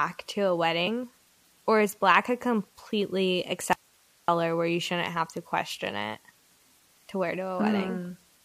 black to a wedding? Or is black a completely acceptable color where you shouldn't have to question it to wear to a wedding? Mm.